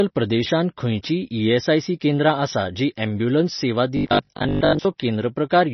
प्रदेशांत खंयचींय ईएसआयसी केंद्रां आसा जीं ॲम्ब्युलन्स सेवा दितात आनी तांचो केंद्र प्रकार